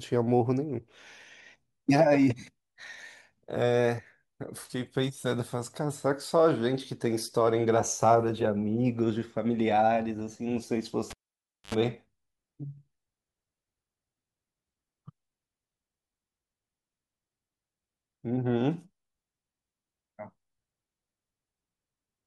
tinha morro nenhum. E aí É, eu fiquei pensando, eu faço, cara, será que só a gente que tem história engraçada de amigos, de familiares, assim, não sei se você também. Uhum.